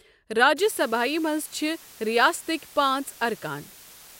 راجیہٕ سبھایہ منٛز چھِ رِیاستٕکۍ پانٛژ ارکان۔